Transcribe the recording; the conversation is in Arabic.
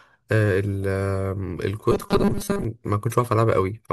آه، ال آم، الكرة القدم مثلا ما كنتش بعرف ألعبها قوي أم-